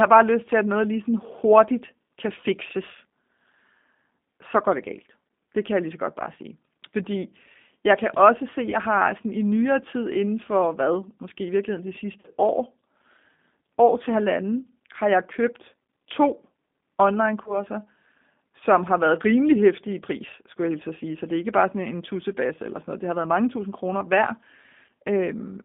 har bare lyst til, at noget lige sådan hurtigt kan fikses. Så går det galt. Det kan jeg lige så godt bare sige. Fordi jeg kan også se, at jeg har sådan i nyere tid inden for, hvad, måske i virkeligheden de sidste år, år til halvanden, har jeg købt to online-kurser, som har været rimelig hæftige i pris, skulle jeg helt så sige. Så det er ikke bare sådan en tussebas eller sådan noget. Det har været mange tusind kroner hver, Øh,